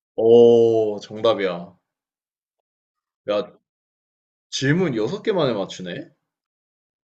오 정답이야. 야 질문 여섯 개 만에 맞추네.